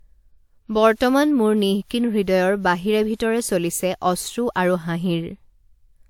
বৰ্তমান মোৰ নিঃকিন হৃদয়ৰ বাহিৰে ভিতৰে চলিছে অশ্ৰু আৰু হাঁহিৰ